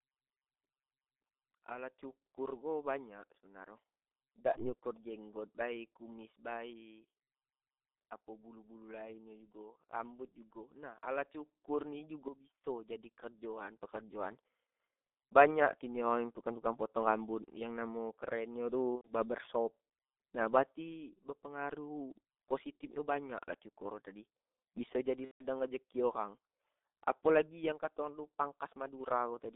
Alat cukur ko banyak sebenar nyo, dak nyukur jenggot bae, kumis bae, app bulu-bulu lain jugo, rambut jugo, nah piso cukur ni jugo biso jadi kerjoan jadi pekerjoan banyak yang kini orang tukang-tukang rambut yang namo nyo keren nyo barbershop nah berarti be pengaruh positif bnyak lat cukur tadi biso jadi ladang rezeki orang, apo lagi kato orang pangkas madura tadi